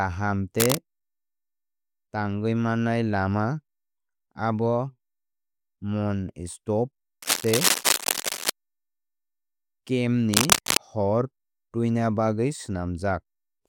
kaham tei tangwi mannai lama abo moum stove tei campni hór tẃina bagwi swnamjak.